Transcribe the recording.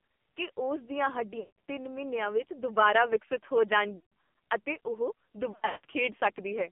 ਕੀ ਉਸ ਦੀਆਂ ਹੱਡੀਆਂ ਤਿੰਨ ਮਹੀਨਿਆਂ ਵਿੱਚ ਦੁਬਾਰਾ ਵਿਕਸਿਤ ਹੋ ਜਾਣਗੀਆਂ ਅਤੇ ਉਹ ਦੁਬਾਰਾ ਖੇਡ ਸਕਦੀ ਹੈ